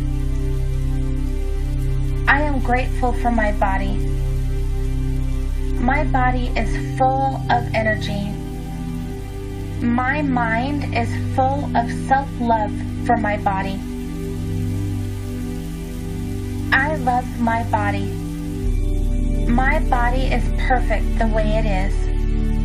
I am grateful for my body. My body is full of energy my mind is full of self love for my body. I love my body. My body is perfect the way it is.